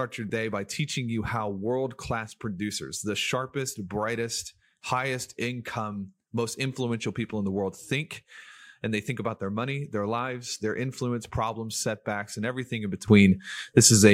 your day by teaching you how world class producers, the sharpest, brightest, highest income, most influential people in the world think and they think about their money, their lives, their influence, problems, setbacks, and everything in between. This is